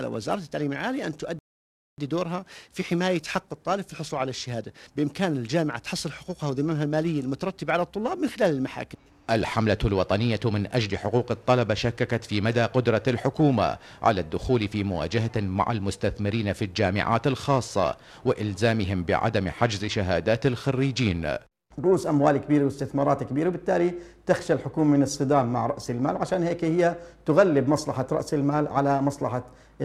على وزارة التعليم العالي أن تؤدي دورها في حماية حق الطالب في الحصول على الشهادة بإمكان الجامعة تحصل حقوقها وذممها المالية المترتبة على الطلاب من خلال المحاكم الحملة الوطنية من أجل حقوق الطلبة شككت في مدى قدرة الحكومة على الدخول في مواجهة مع المستثمرين في الجامعات الخاصة وإلزامهم بعدم حجز شهادات الخريجين رؤوس اموال كبيره واستثمارات كبيره وبالتالي تخشى الحكومه من الصدام مع راس المال عشان هيك هي تغلب مصلحه راس المال على مصلحه